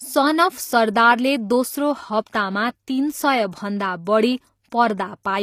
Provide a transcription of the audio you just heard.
सन of सरदारले दोस्रो हप्तामा तिन सयभन्दा बढी पर्दा पायो।